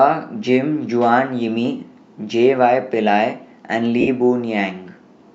Gim Guan Yimmy J Y Pillay and Lee Boon Yang